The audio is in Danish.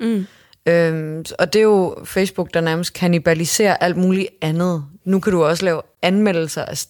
Mm. Øhm, og det er jo Facebook, der nærmest kanibaliserer alt muligt andet. Nu kan du også lave anmeldelser af